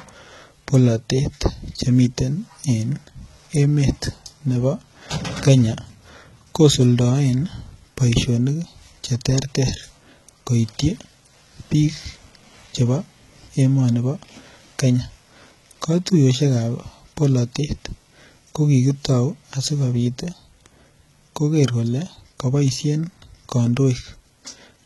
bolotet Che miten en emet nebo Kenya kosuldaen boisinik Che terter koityi bik chebo emoni bo Kenya katuyosyek ab bolatet ko kitou asikobit koger kole koboisien kandoik